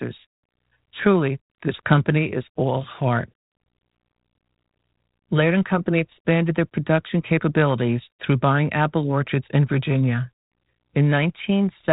Truly, this company is all heart. Laird and Company expanded their production capabilities through buying apple orchards in Virginia. In 1972,